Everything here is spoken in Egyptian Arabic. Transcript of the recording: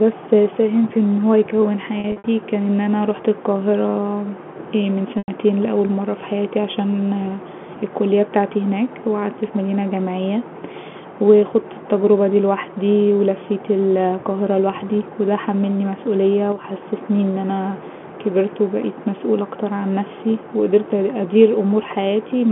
حدث ساهم في ان هو يكون حياتي كان ان انا روحت القاهرة من سنتين لأول مرة في حياتي عشان الكلية بتاعتي هناك وقعدت في مدينة جامعية وخوضت التجربة دي لوحدي ولفيت القاهرة لوحدي وده حملني مسئولية وحسسني إني أنا كبرت وبقيت مسئولة أكترعن نفسي وقدرت أ- أدير أمور حياتي